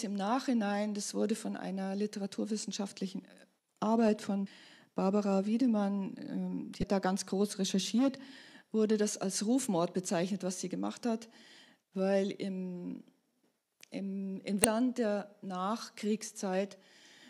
im Nachhinein, das wurde von einer literaturwissenschaftlichen äh, Arbeit von Barbara Wiedemann, ähm, die hat da ganz groß recherchiert, wurde das als Rufmord bezeichnet, was sie gemacht hat, weil im, im, in Westdeutschland der Nachkriegszeit